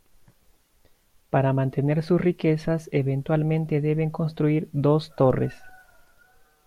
Para mantener sus riquezas, eventualmente deben construir dos torres.